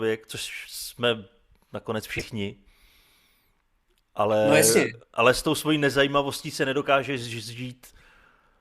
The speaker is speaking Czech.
člověk, což jsme nakonec všichni, ale, no jestli... ale s tou svojí nezajímavostí se nedokážeš žít.